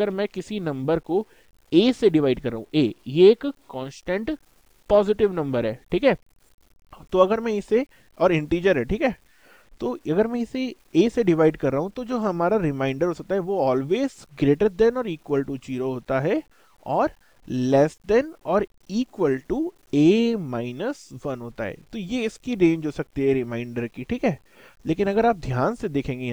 मैं किसी नंबर को ए से डिवाइड कर रहा हूं ए ये एक कांस्टेंट पॉजिटिव नंबर है ठीक है तो अगर मैं इसे और इंटीजर है ठीक है तो अगर मैं इसे ए से डिवाइड कर रहा हूं तो जो हमारा रिमाइंडर हो सकता है वो ऑलवेज ग्रेटर देन और इक्वल टू जीरो होता है और लेस देन और equal to a minus one होता है तो ये इसकी रेंज हो सकती है रिमाइंडर की ठीक है लेकिन अगर आप ध्यान से देखेंगे